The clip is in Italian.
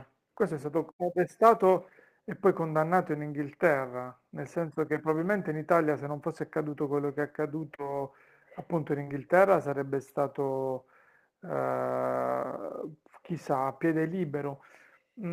questo è stato arrestato e poi condannato in Inghilterra, nel senso che probabilmente in Italia se non fosse accaduto quello che è accaduto appunto in Inghilterra sarebbe stato, eh, chissà, a piede libero.